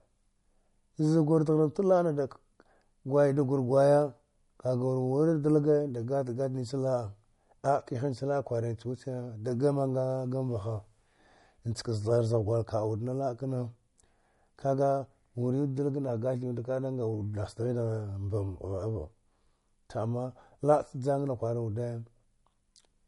zagur dghar ta la’a na dak gwai da gur gwaya ka gur wura da dage data gat nich la’a a’a kifia nick la’a kwari nisti wude stikane ha da game nga gani vaha nchika zghan zagh gwar ka’a wud na la’a knau kaga wuri wud da daigi nah gani wud kaga ngawud nati cha dghida mb agha ava tu ama l’a cha jango na kkwaru wude